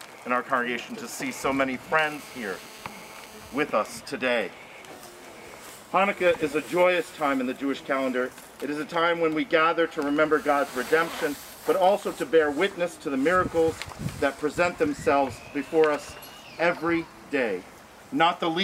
in our congregation to see so many friends here with us today. Hanukkah is a joyous time in the Jewish calendar. It is a time when we gather to remember God's redemption, but also to bear witness to the miracles that present themselves before us every day. Not the